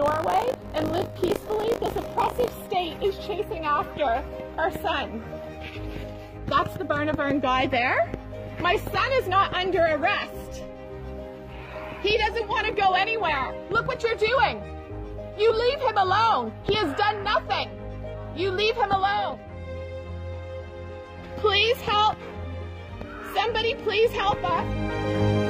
Norway and live peacefully. This oppressive state is chasing after our son. That's the Barnevern guy there. My son is not under arrest. He doesn't want to go anywhere. Look what you're doing. You leave him alone. He has done nothing. You leave him alone. Please help. Somebody please help us.